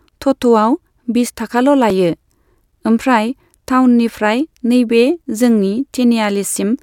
थथ'आव बिस थाखाल' लायो। ओमफ्राय टाउननिफ्राय नैबे जोंनि तिनिआलिसिम